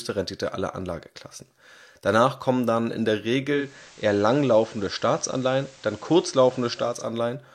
höchste Rendite aller Anlageklassen. Danach kommen dann in der Regel eher langlaufende Staatsanleihen, dann kurzlaufende Staatsanleihen